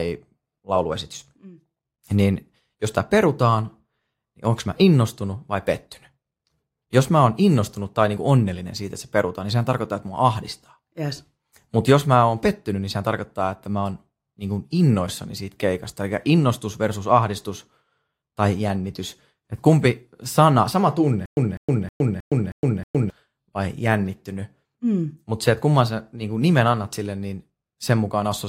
lauluesitys. Mm. Niin jos tämä perutaan, niin onko mä innostunut vai pettynyt? Jos mä oon innostunut tai niin onnellinen siitä, että se perutaan, niin sehän tarkoittaa, että mua ahdistaa. Yes. Mutta jos mä oon pettynyt, niin sehän tarkoittaa, että mä oon niin innoissani siitä keikasta. Eli innostus versus ahdistus tai jännitys. Et kumpi sana, sama tunne vai jännittynyt? Mm. Mutta se, että kumman sä niin nimen annat sille, niin sen mukaan